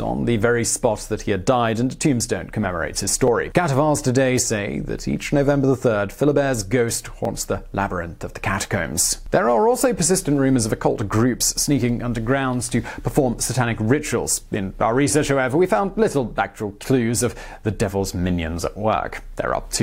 on the very spot that he had died, and tombstone commemorates his story. Catavars today say that each November the 3rd, Philibert's ghost haunts the labyrinth of the catacombs. There are also persistent rumors of occult groups sneaking undergrounds to perform satanic rituals. In our research, however, we found little actual clues of the devil's minions at work. There are two